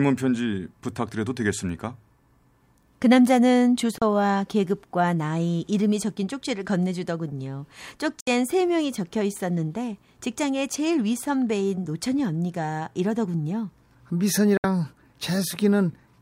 의문 편지 부탁드려도 되겠습니까? 그 남자는 주소와 계급과 나이, 이름이 적힌 쪽지를 건네주더군요. 쪽지엔 세 명이 적혀 있었는데 직장의 제일 위선배인 노천이 언니가 이러더군요. 미선이랑 재숙이는